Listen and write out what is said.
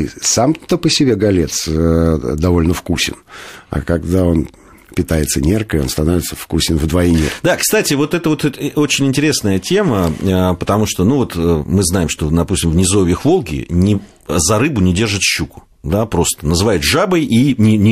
и сам-то по себе голец э, довольно вкусен. А когда он питается неркой, он становится вкусен вдвойне. Да, кстати, вот это вот э, очень интересная тема, потому что, ну вот мы знаем, что, допустим, в низовьях Волги не, за рыбу не держат щуку да, просто называют жабой и не, не